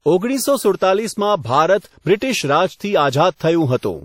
ઓગણીસસો સુડતાલીસમાં ભારત બ્રિટિશ રાજથી આઝાદ થયું હતું.